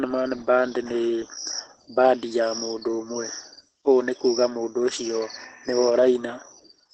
man band nĩ band ya mũndũ ũmwe, ũũ nĩ kuuga mũũndũ ũcio nĩwe ũraina,